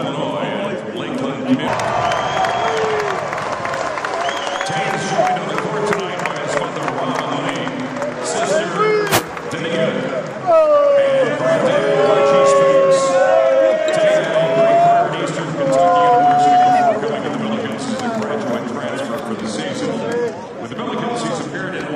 Illinois, at Lakeland Community. of the season. With the Pelicans, he's appeared in